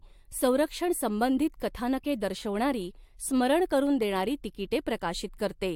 संरक्षण संबंधित कथानके दर्शवणारी, स्मरण करून देणारी तिकिटे प्रकाशित करते.